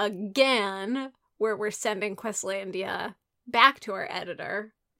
again where we're sending Questlandia back to our editor.